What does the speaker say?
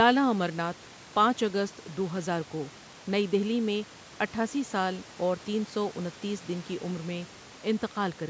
لالا امر ناتھ پانچ اگست دو ہزار کو نئی دہلی میں اٹھاسی سال اور تین سو انتیس دن کی عمر میں انتقال